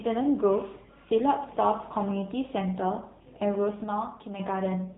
Hacienda Grove Siglap South Community Centre and Rosemount Kindergarten